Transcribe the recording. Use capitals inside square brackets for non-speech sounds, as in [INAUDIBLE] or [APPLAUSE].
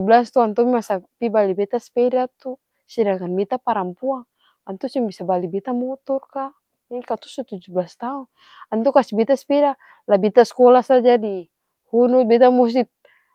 blas to [HESITATION] pi bali beta speda tuh, sedangkan beta parampuang antua seng bisa bali beta motor ka ini katong su tuju blas taong antua kasi beta speda lah beta sa skola di hunuth beta musti